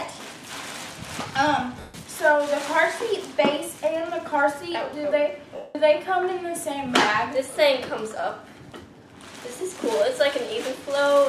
um, so the car seat base and the car seat, oh, do oh, they do they come in the same bag? This thing comes up. This is cool. It's like an Evenflo.